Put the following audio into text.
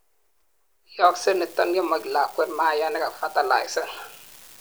yoogsei niton yemoik lakwet maayat nekakifertilizen